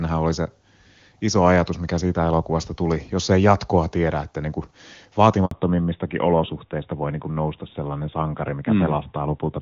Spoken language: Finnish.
siinähän oli se iso ajatus, mikä siitä elokuvasta tuli, jos ei jatkoa tiedä, että niin kuin vaatimattomimmistakin olosuhteista voi niin kuin nousta sellainen sankari, mikä mm. pelastaa lopulta